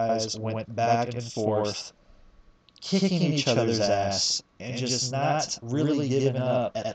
guys went back and forth, kicking each other's ass and just not really giving up at